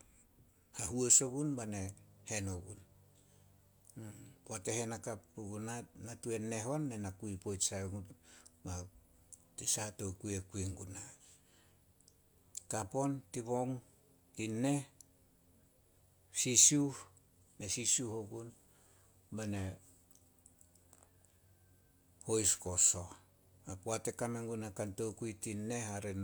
hahois ogun bena hen ogun. Poat e hen hakap puguna, natu neh on, na nakui poit sai gun tin saha tokui ke kui guna. Kap on, tin neh, sisiuh- sisiuh ogun bena hois guo soh. Ba poat e kame guana kan tokui tin neh hare